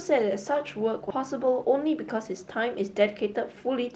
said that such work possible only because his time is dedicated fully